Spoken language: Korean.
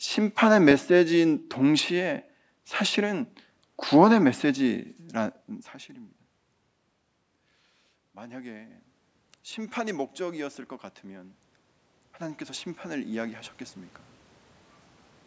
심판의 메시지인 동시에 사실은 구원의 메시지라는 사실입니다. 만약에 심판이 목적이었을 것 같으면 하나님께서 심판을 이야기하셨겠습니까?